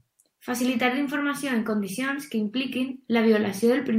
Facilitar informació en condicions que impliquin la violació del